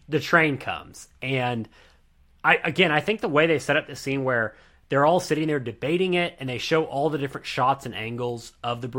the train comes, and I again I think the way they set up the scene where they're all sitting there debating it, and they show all the different shots and angles of the